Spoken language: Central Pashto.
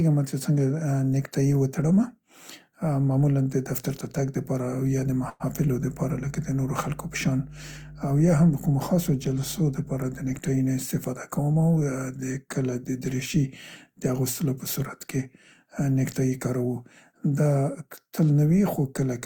پوهیګمه څې څنګه نیکتایي وتړمه، معمولاً د دفتر ته تګ د پاره یا د محافلو د پاره لکه د نورو خلکو په شان او یا هم کوم خاصو جلسو دپاره د نیکتايي نه استفاده کومه او دې کله د دریشي د اغوستلو په صورت کې نیکتايي کاروو. دا ک تل نه وي خو کله